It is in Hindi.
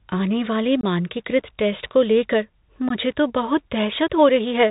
आने वाले मानकीकृत टैस्ट को लेकर मुझे तो बहुत दहशत हो रही है।